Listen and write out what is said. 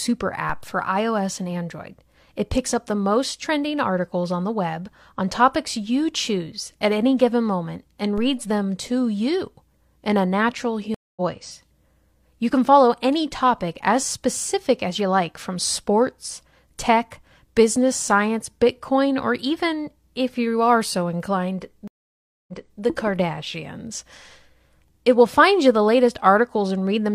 super app for iOS and Android. It picks up the most trending articles on the web on topics you choose at any given moment and reads them to you in a natural human voice. You can follow any topic as specific as you like from sports, tech, business, science, Bitcoin, or even if you are so inclined, the Kardashians. It will find you the latest articles and read them